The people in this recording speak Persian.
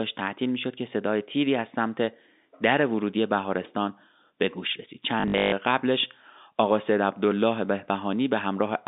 داشت تعطیل میشد که صدای تیری از سمت در ورودی بهارستان به گوش رسید چند دقیقه قبلش آقا سید عبدالله بهبهانی به همراه